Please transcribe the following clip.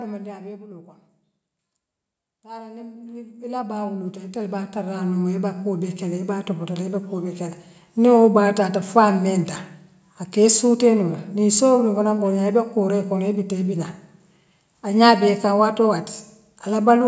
doomandiŋ abee ibuloole kono taala niŋ niŋ ila baa wuluta itele baa tarla a numu ibaa kuuwol bee kele ibaa topotoo ibe kuuol bee keala niŋ wool baa taata fo a minta akee suuteenoola. Nissoo woolfanaŋ kuwoo ňaadi ibe kooree kono ibitee ibi laale a ňaa dee kan waatoo waati, ala